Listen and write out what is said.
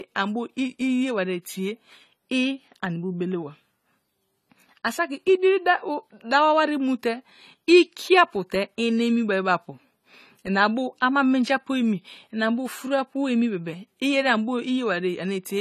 ani bu iye bari ye tii i ani bu bilaba ani saki idiri dawa warri mute ikia apu te ina emi be apu inabu ama menji apu emi inabu furu apu emi iyeri ani bu i yewiri ane tie